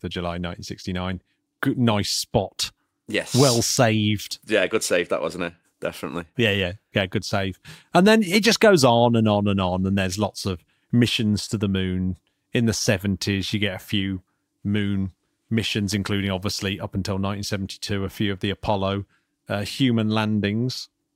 of July 1969. Good, nice spot. Yes. Well saved. Yeah, good save that, wasn't it? Definitely. Yeah, yeah. Yeah, good save. And then it just goes on and on and on. And there's lots of missions to the moon in the 70s, you get a few moon missions, including obviously up until 1972, a few of the Apollo uh, human landings.